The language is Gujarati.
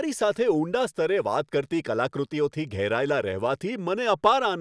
સાથે ઊંડા સ્તરે વાત કરતી કલાકૃતિઓથી ઘેરાયેલા રહેવાથી મને અપાર